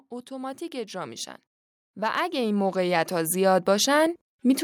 اتوماتیک اجرا میشن و اگه این موقعیت ها زیاد باشن